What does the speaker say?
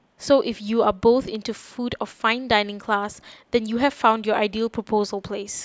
so if you are both into food of fine dining class then you have found your ideal proposal place